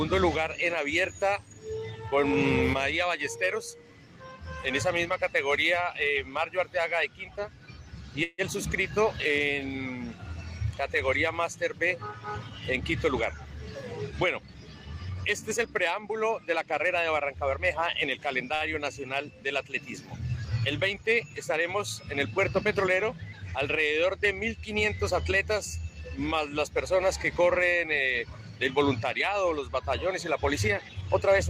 lugar en Abierta con María Ballesteros, en esa misma categoría, eh, Mario Arteaga de quinta y el suscrito en categoría Master B en quinto lugar. Bueno, este es el preámbulo de la carrera de Barranca Bermeja en el calendario nacional del atletismo. El 20 estaremos en el puerto petrolero, alrededor de 1.500 atletas, más las personas que corren eh, del voluntariado, los batallones y la policía, otra vez